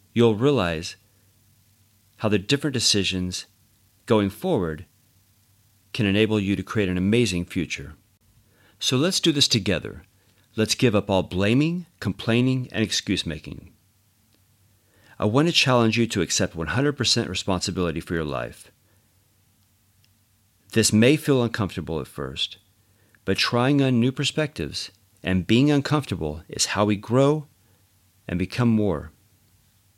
you'll realize how the different decisions going forward can enable you to create an amazing future. So let's do this together. Let's give up all blaming, complaining, and excuse making. I want to challenge you to accept 100% responsibility for your life. This may feel uncomfortable at first, but trying on new perspectives and being uncomfortable is how we grow and become more.